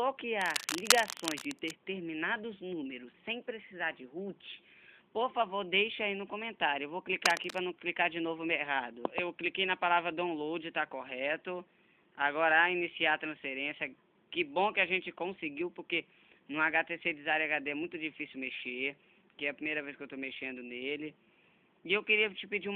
bloquear ligações de determinados números sem precisar de root, por favor, deixe aí no comentário. Eu vou clicar aqui para não clicar de novo errado. Eu cliquei na palavra download, está correto. Agora, iniciar a transferência. Que bom que a gente conseguiu, porque no HTC Desire HD é muito difícil mexer, que é a primeira vez que eu estou mexendo nele. E eu queria te pedir